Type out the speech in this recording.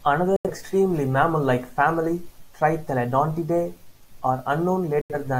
Another extremely mammal-like family, Tritheledontidae, are unknown later than